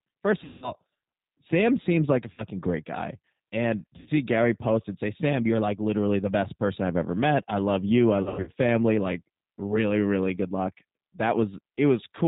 first all, Sam seems like a fucking great guy. And to see Gary post and say, Sam, you're like literally the best person I've ever met. I love you. I love your family. Like, really, really good luck. That was, it was